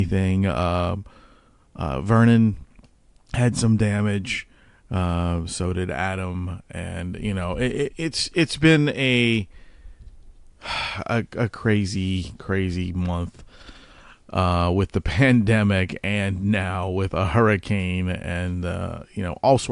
anything. Uh, uh, Vernon had some damage. Uh, so did Adam, and you know it, it's it's been a, a, a crazy crazy month uh, with the pandemic and now with a hurricane and uh, you know all